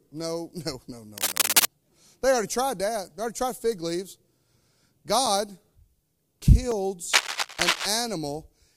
No, no, no, no, no, no. They already tried that. They already tried fig leaves. God kills an animal